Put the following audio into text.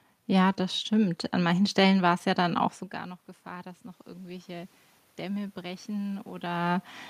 Ja, das stimmt. An manchen Stellen war es ja dann auch sogar noch Gefahr, dass noch irgendwelche Dämme brechen oder